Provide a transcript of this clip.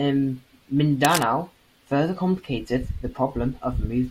in Mindanao further complicated the problem of movement.